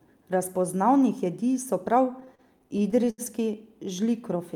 razpoznavnih jedi so prav idrijski žlikrofi.